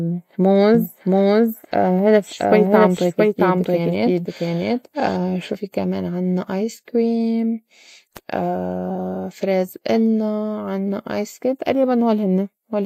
موز هيدا شوي هيك طعمتو جديدة كانت، شو في كمان عنّا آيس كريم؟ فريز إلنا، عنّا آيس كريم تئريباً هول هنّي هول